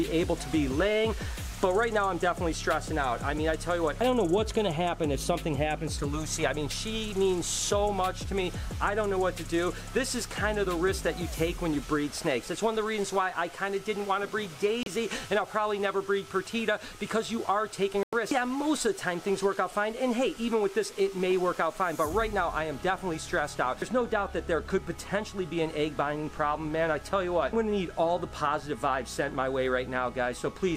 able to be laying but right now I'm definitely stressing out. I mean, I tell you what, I don't know what's gonna happen if something happens to Lucy. I mean, she means so much to me. I don't know what to do. This is kind of the risk that you take when you breed snakes. It's one of the reasons why I kind of didn't want to breed Daisy and I'll probably never breed Pertita because you are taking risk. Yeah, most of the time things work out fine. And hey, even with this, it may work out fine. But right now I am definitely stressed out. There's no doubt that there could potentially be an egg binding problem. Man, I tell you what, I'm gonna need all the positive vibes sent my way right now, guys. So please,